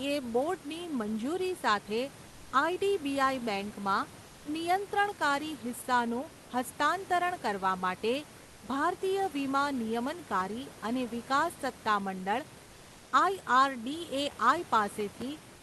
બોર્ડની મંજૂરી સાથે આઇડીબીઆઈ બેંકમાં નિયંત્રણકારી હિસ્સાનું હસ્તાંતરણ કરવા માટે ભારતીય વીમા નિયમનકારી અને વિકાસ સત્તામંડળ આઇઆરડીએઆઈ પાસેથી